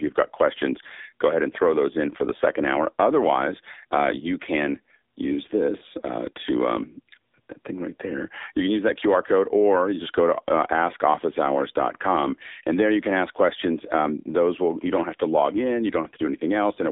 you've got questions, go ahead and throw those in for the second hour. Otherwise, uh, you can use this uh, to. Um, that thing right there. You can use that QR code or you just go to uh, askofficehours.com and there you can ask questions. Um, those will, you don't have to log in, you don't have to do anything else, and it